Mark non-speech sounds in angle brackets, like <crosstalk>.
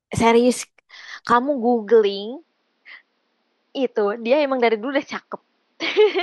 Serius, kamu googling itu, dia emang dari dulu udah cakep. <laughs>